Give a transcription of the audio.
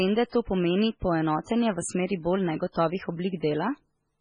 trende to pomeni poenotenje v smeri bolj negotovih oblik dela?